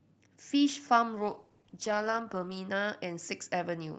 Fish Farm Road Jalan and Sixth Avenue